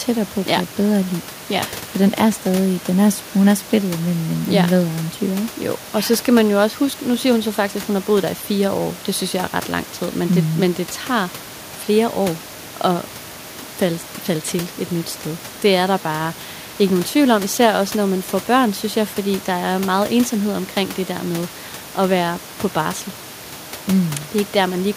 tættere på ja. kan jeg bedre lide. Ja. For den er stadig, den er, hun er splittet imellem en, ja. en og en tyre, ikke? Jo, og så skal man jo også huske, nu siger hun så faktisk, at hun har boet der i fire år. Det synes jeg er ret lang tid, men det, mm. men det tager flere år at falde, falde til et nyt sted. Det er der bare ikke nogen tvivl om, især også når man får børn, synes jeg, fordi der er meget ensomhed omkring det der med at være på barsel Mm. Det er ikke der, man lige